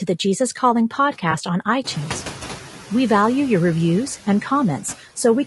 the Jesus Calling podcast on iTunes. We value your reviews and comments so we